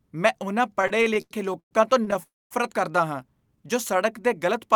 ਮੈਂ ਉਹਨਾਂ ਪਡ਼੍ਹੇ ਲਿਖੇ ਲੋਕਾਂ ਨੂੰ ਨਫ਼ਰਤ ਕਰਦਾ ਹਾਂ ਜੋ ਸਡ਼ਕ ਦੇ ਗਲਤ